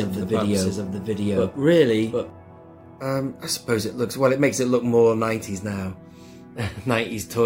it for the purposes of the video. But really, um, I suppose it looks, well, it makes it look more 90s now. 90s toy,